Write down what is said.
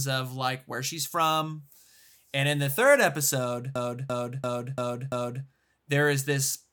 of like where she's from and in the third episode there is this